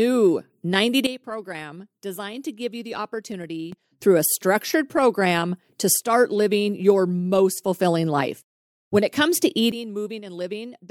new 90 day program designed to give you the opportunity through a structured program to start living your most fulfilling life. When it comes to eating, moving, and living,